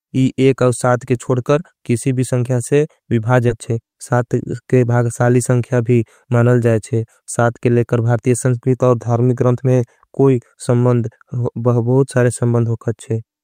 इ एक अभाज साथ। के छोड़कर किसी भी संख्या से विभाज होगाचे साथ के। बाग साली संख्या भी मानल जाएचे साथ के लेकर भातिय। संख्षिनीत और धार्मी ग्रंत में कोई संबंद बहुत सारे संबंद होगाचे।